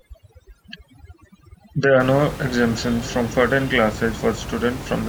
There are no exemptions from certain classes for students from